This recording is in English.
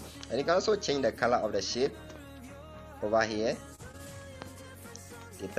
and you can also change the color of the shape over here depending